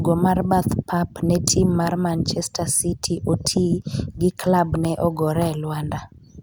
mar bath pap ne tim mar manchester city Otii gi klabne ogore e lwanda